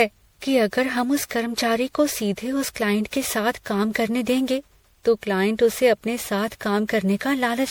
है कि अगर हम उस कर्मचारी को सीधे उस क्लाइंट के साथ काम करने देंगे, तो क्लाइंट उसे अपने साथ काम करने का लालच